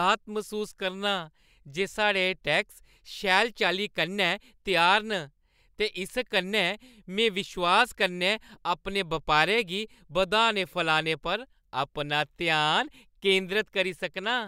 राहत मसूस करनां जे साढ़े टैक्स शैल चाल्ली कन्नै त्यार न, ते इस कन्नै में विश्वास कन्नै अपने बपारै गी बधाने-फलाने पर अपना ध्यान केंदरत करी सकनां।